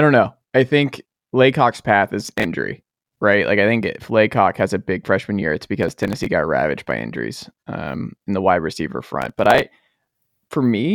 don't know. I think Leacock's path is injury, right? Like I think if Leacock has a big freshman year, it's because Tennessee got ravaged by injuries um, in the wide receiver front. But I, for me,